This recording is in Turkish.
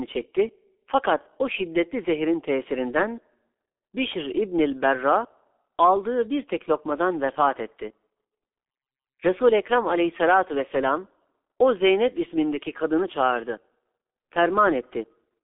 çekti fakat o şiddetli zehrin tesirinden Bişr İbnil Berra aldığı bir tek lokmadan vefat etti. Resul Ekrem Aleyhissalatu vesselam o Zeynep ismindeki kadını çağırdı. Ferman etti.